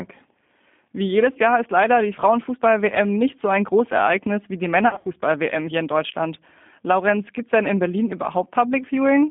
Dank. Wie jedes Jahr ist leider die Frauenfußball-WM nicht so ein Großereignis wie die Männerfußball-WM hier in Deutschland. Laurenz, gibt es denn in Berlin überhaupt Public Viewing?